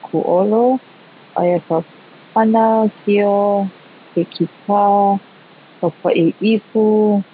kuolo, aia ka panakio, ke kika, ka pa'i ipu,